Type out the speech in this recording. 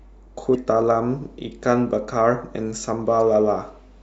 Kueh Talam Ikan Bakar and Sambal Lala